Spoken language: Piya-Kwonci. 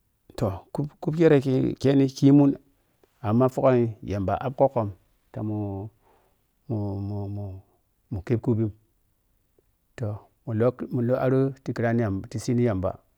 toh kup-kup khire khe kheni khimun. Amma fughan yamba a ab kokkon tamuh muh-muh mukeb kuppin toh mun lo mun lo aro ti khira ti sini yamboa